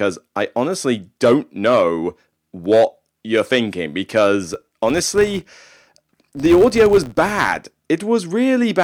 because I honestly don't know what you're thinking because honestly, the audio was bad. It was really